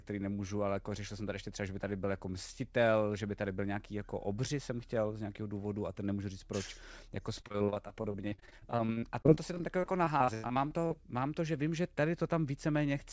které nemůžu, ale jako řešil jsem tady ještě třeba, že by tady byl jako mstitel, že by tady byl nějaký jako obři jsem chtěl z nějakého důvodu a ten nemůžu říct proč, jako spojovat a podobně. Um, a tohle to si tam tak jako naházím a mám to, mám to, že vím, že tady to tam více víceméně